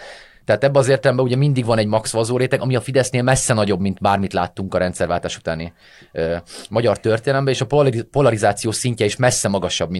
tehát ebben az értelemben ugye mindig van egy max vazó réteg, ami a Fidesznél messze nagyobb, mint bármit láttunk a rendszerváltás utáni ö, magyar történelemben, és a polarizáció szintje is messze magasabb, mint